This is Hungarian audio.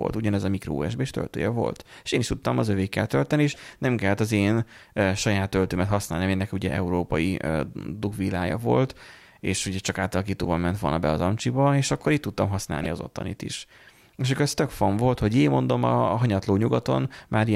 volt, ugyanez a micro usb töltője volt. És én is tudtam az övékkel tölteni, és nem kellett az én saját töltőmet használni, mert ugye európai dugvilája volt, és ugye csak átalakítóban ment volna be az Amcsiba, és akkor itt tudtam használni az ottanit is. És akkor ez tök fan volt, hogy én mondom, a hanyatló nyugaton már